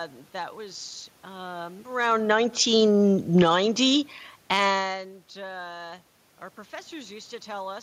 that was um, around 1990. And uh, our professors used to tell